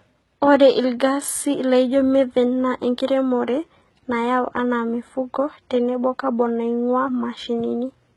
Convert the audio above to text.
ore ilgasi laijo methane naa enkiremore nayau anaa mifugo tenebo carbon nainguaa mashinini